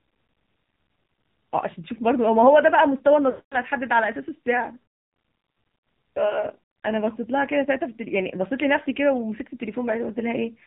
اه عشان تشوف برضو ما هو ده بقى مستوى النظافه هتحدد على اساسه السعر آه، انا بصيت لها كده ساعتها في التل... يعني بصيت لنفسي كده ومسكت التليفون بعيد قلت لها ايه